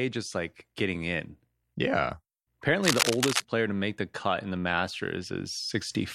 just like getting in. Yeah, Apparently, the oldest player to make the cut in the Masters is 64